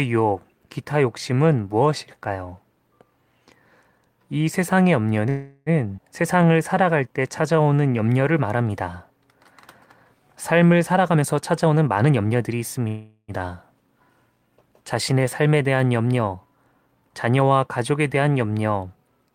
유혹, 기타 욕심은 무엇일까요? 이 세상의 염려는 세상을 살아갈 때 찾아오는 염려를 말합니다. 삶을 살아가면서 찾아오는 많은 염려들이 있습니다. 자신의 삶에 대한 염려, 자녀와 가족에 대한 염려,